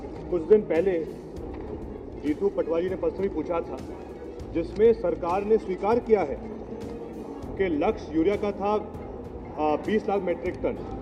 कुछ दिन पहले जीतू पटवारी ने प्रश्न भी पूछा था जिसमें सरकार ने स्वीकार किया है कि लक्ष्य यूरिया का था बीस लाख मेट्रिक टन